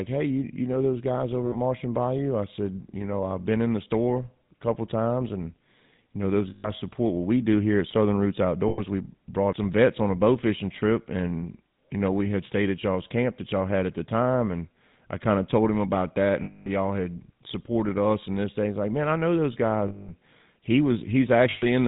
hey you, you know those guys over marsh and bayou i said you know i've been in the store a couple times and you know those guys support what we do here at Southern Roots Outdoors. We brought some vets on a bow fishing trip, and you know we had stayed at y'all's camp that y'all had at the time, and I kind of told him about that and y'all had supported us and this thing. He's like, man, I know those guys, he was he's actually in the